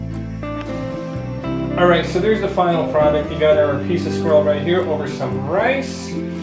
All right, so there's the final product. You got our piece of squirrel right here over some rice.